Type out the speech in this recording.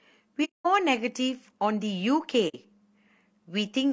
we more negative on the U K we think